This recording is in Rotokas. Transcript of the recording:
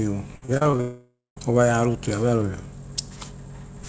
Iu vearo ovaea rutaia vearovira.